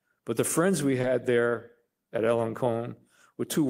But the friends we had there at Alencon were too